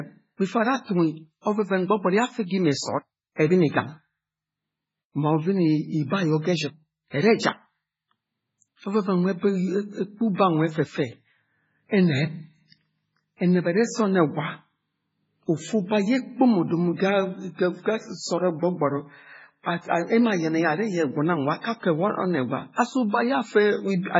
before ara atungi ọvẹvẹn gbọgbọri yẹ afẹ ga imie sọọd ẹbigang ma ọvini iba ayọ ga ẹshin ẹrẹ ẹjak ọvẹvẹn nwẹ bẹ ẹkpuuba nwẹ ẹfẹfẹ ẹnẹp ẹnẹp ọrẹ sẹ ọnẹgwa ufẹ uba yẹ ẹkpo mọ domi ga sọọd ẹ gbọgbọri emo ayẹnẹ yẹ are yẹ gwọ nang wa akakẹ wọọnẹgwa asi uba yẹ afẹ